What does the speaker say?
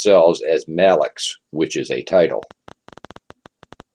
themselves as Maliks, which is a title.